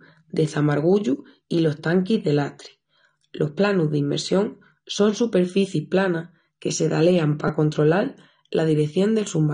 de çamargullu i los tanquis de lastri. Los planus d'inmersión son superficis planas que se dalean pa controlal la direción del